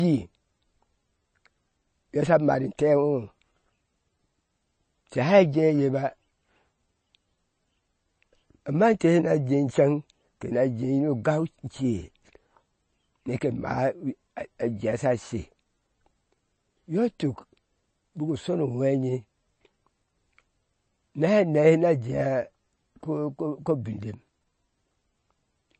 jii iye sha mar inte iŋo inte hai jei iyeba amma inte na jei iceŋ te na jei no gau ce nike emaa a a jea sha she yɔtuk buku ushonu uwhe enye nɛhe nɛhe na jea ko ko ko bindim